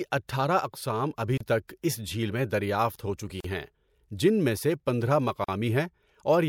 اٹھارہ اقسام ابھی تک اس جھیل میں دریافت ہو چکی ہیں جن میں سے پندرہ مقامی ہیں اور